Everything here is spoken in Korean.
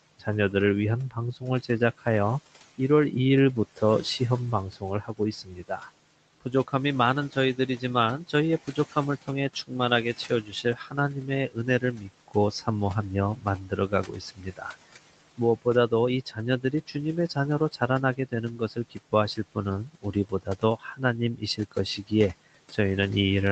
자녀들을 위한 방송을 제작하여 1월 2일부터 시험 방송을 하고 있습니다. 부족함이 많은 저희들이지만 저희의 부족함을 통해 충만하게 채워주실 하나님의 은혜를 믿고 사모하며 만들어가고 있습니다. 무엇보다도 이 자녀들이 주님의 자녀로 자라나게 되는 것을 기뻐하실 분은 우리보다도 하나님이실 것이기에 저희는 이 일을